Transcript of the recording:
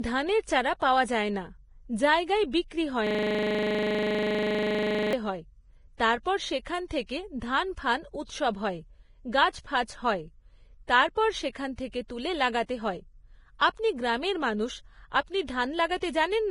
ধানের চারা পাওয়া যায় না। জায়গায় বিক্রি হয় হয়, তারপর সেখান থেকে ধান ফান উৎসব হয়, গাছ ফাছ হয়, তারপর সেখান থেকে তুলে লাগাতে হয়। আপনি গ্রামের মানুষ আপনি ধান লাগাতে জানেন